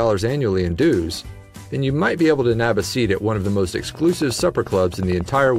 annually in dues, then you might be able to nab a seat at one of the most exclusive supper clubs in the entire